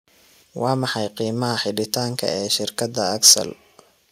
waa maxay qiimaha xidhitaanka ee shirkadda axle